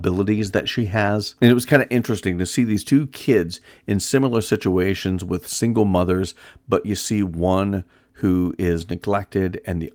abilities that she has. And it was kind of interesting to see these two kids in similar situations with single mothers, but you see one who is neglected and the